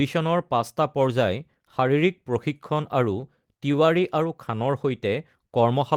অডিশ্যনৰ পাঁচটা পৰ্যায়, শাৰীৰিক প্ৰশিক্ষণ আৰু তিৱাৰী আৰু খানৰ সৈতে কৰ্মশালা